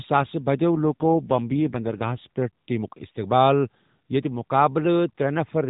ساسہٕ بٔدیو٘ لوُکو٘ بمبیہِ بندرگاہس پیٹھ ٹیمٗك استقبال، یتہِ مُقابلہٕ ترٚے نفر